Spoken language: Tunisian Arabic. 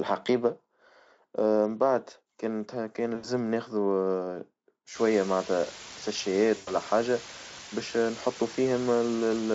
فالحقيبة من بعد كانت هيك لازم ناخدو شوية معنتها ساشيات حاجة، باش نحطو فيهم